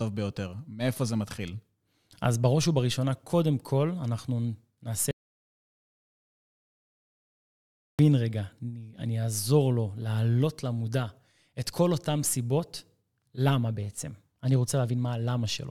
הטוב ביותר. מאיפה זה מתחיל? אז בראש ובראשונה, קודם כל, אנחנו נעשה נבין רגע, אני, אני אעזור לו להעלות למודע את כל אותן סיבות, למה בעצם. אני רוצה להבין מה הלמה שלו.